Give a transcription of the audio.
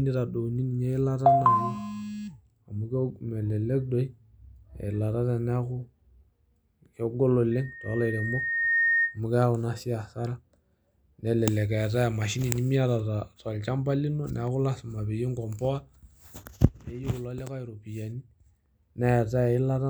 nitadouni ninye eilata amu melelek doi eilata teniaku kegol oleng tolairemok amu keyau si di asara ,nelelek eetae mashinini nimiata tolchamba lino ,niaku lasima peyie inkomboa neyieu ilo likae iropiyiani . neetae eilata